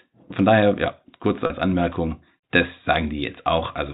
von daher, ja, kurz als Anmerkung, das sagen die jetzt auch, also